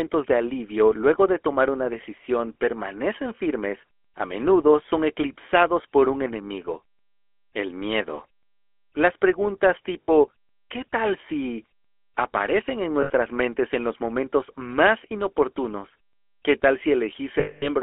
momentos de alivio luego de tomar una decisión permanecen firmes, a menudo son eclipsados por un enemigo, el miedo. Las preguntas tipo ¿qué tal si aparecen en nuestras mentes en los momentos más inoportunos? ¿Qué tal si elegí ser miembro